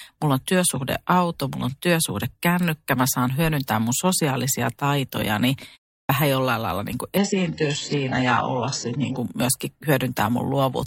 mulla on työsuhde auto, mulla on työsuhde kännykkä, mä saan hyödyntää mun sosiaalisia taitojani – vähän jollain lailla niin kuin esiintyä siinä ja olla sitten niin kuin myöskin hyödyntää mun luovuutta.